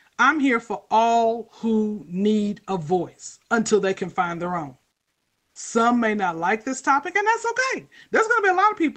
I'm here for all who need a voice until they can find their own. Some may not like this topic, and that's okay. There's going to be a lot of people